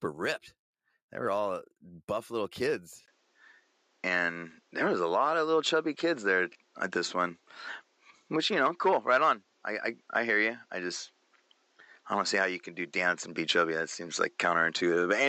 ripped. They were all buff little kids. And there was a lot of little chubby kids there at this one, which, you know, cool, right on. I, I, I hear you. I just, I don't see how you can do dance and beach yoga. That seems like counterintuitive. But